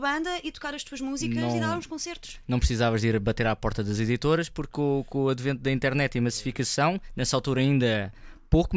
banda e tocar as tuas músicas não, e dar uns concertos. Não precisavas de ir bater à porta das editoras, porque com, com o advento da internet e massificação, nessa altura ainda pouco,